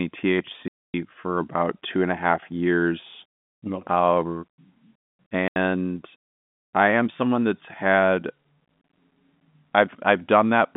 THC for about two and a half years. No. Um, and I am someone that's had. I've I've done that